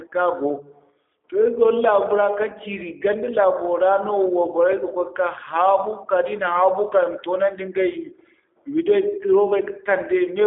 matekaŋ a go. Toh ay gwaro laabu ra kaŋ ciiri ganda laabo ra no wayborey ga koy kan haabu ka'ka, da i na haabu ka'ka i ma toonandi ɲgay biday, robay ka'kande i